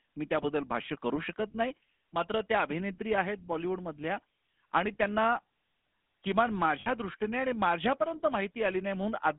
मी त्याबद्दल भाष्य करू शकत नाही मात्र त्या अभिनेत्री आहेत बॉलिवूडमधल्या आणि त्यांना किमान माझ्या दृष्टीने आणि माझ्यापर्यंत माहिती आली नाही म्हणून